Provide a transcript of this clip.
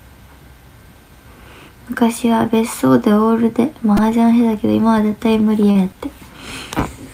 昔は別荘でオールで麻雀してたけど今は絶対無理ややって